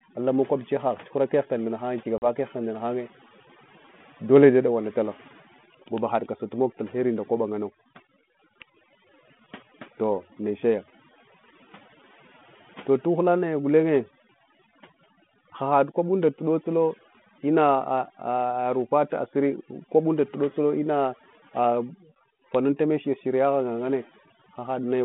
alamakwab chiyagha tsuhura kehka ndanahanghe ɗale dadawanatala gwaba hakmogtul heri nda kwaba ngannawa toh nechaya toh tuhula na na ya gulenye ahad kwaba dotsula ma inanifat asiri kwabunda tuddosuio inafanuntamech inanifat asiriye ghangah nganne ahaɗ